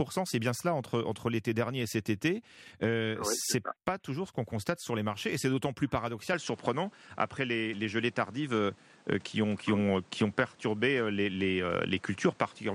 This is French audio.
C'est bien cela entre, entre l'été dernier et cette été. Euh, c'est pas. toujours ce qu'on constate sur les marchés et c'est d'autant plus paradoxal, surprenant après les, gelées tardives euh, euh, qui, ont, qui, ont, qui ont perturbé les, les cultures, particulièrement